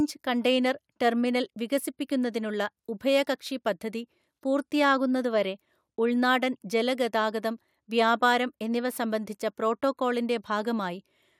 container‍ terminal‍ വികസിപ്പിക്കുന്നതിനുള്ള ഉഭയകക്ഷി പദ്ധതി പൂർത്തിയാകുന്നതുവരെ ഉള്‍നാടന്‍ ജലഗതാഗതം, വ്യാപാരം എന്നിവ സംബന്ധിച്ച പ്രോട്ടോക്കോളിന്റെ ഭാഗമായി